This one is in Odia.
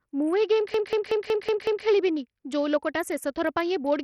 ମୁଁ ଏ ଗେମ୍ ଖେଳିବିନି । ଯୋଉ ଲୋକଟା ଶେଷଥର ପାଇଁ ଏ ବୋର୍ଡ